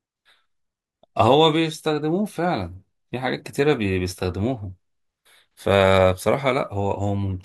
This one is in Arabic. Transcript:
هو بيستخدموه فعلا في حاجات كتيرة بي- بيستخدموها فبصراحة لا هو هو